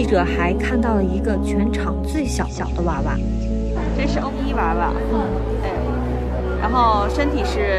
者还看到了一个全场最小的娃娃。这是 O B E 娃娃，对。然后身体是